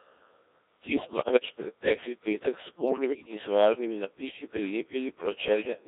Ti so namreč pretekli petek s spornimi in sovražnimi napisi prelepili pročelja